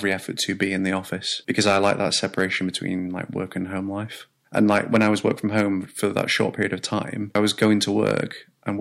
effort to be in the office because I like that separation between like work and home life. And like when I was work from home for that short period of time, I was going to work and